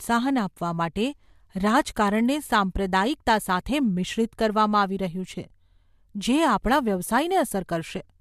પ્રોત્સાહન આપવા માટે રાજકારણને સાંપ્રદાયિકતા સાથે મિશ્રિત કરવામાં આવી રહ્યું છે જે આપણા વ્યવસાયને અસર કરશે.